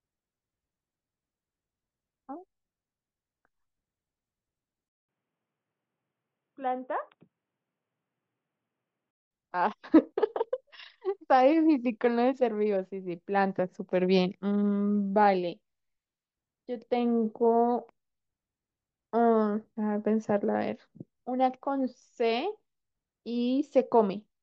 ¿Ah? ¿Planta? Ah, está difícil con lo de ser vivo. Sí, sí, planta, súper bien. Mm, vale, yo tengo. ah, déjame pensarla, a ver. Una con C y se come.